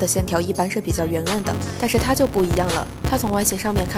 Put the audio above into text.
的线条一般是比较圆润的，但是它就不一样了。它从外形上面看，